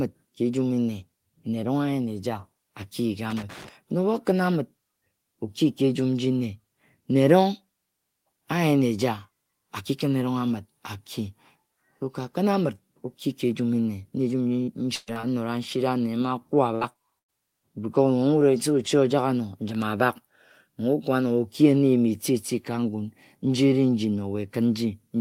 ka ejum nne, nne erong ayen eja aki-yiga-mit. Khin ebhu okin amit oki ka ejun nyi nne, nne erong ayen eja akin erong amit aki. so Ka khin amit oki ka ejum nnw na ejun nji nsina, nnora nsiri ane mma akua-abhak. because nong wut ochi ojak ano, njimabhak. Nong okue ano oki-yen ejim eti-eti ka ngun. Nji eri njino we khin nji,